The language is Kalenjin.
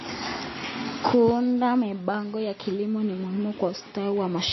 Kuunda mipango ya kilimo ni muhimu kwa ustawi wa mashamba.